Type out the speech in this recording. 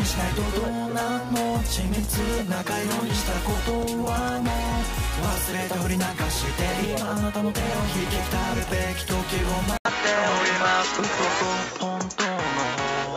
にしないとどうなんの緻密な回路にしたことはもう忘れたふりなんかして今あなたの手を引きたるべき時を待っております嘘と本当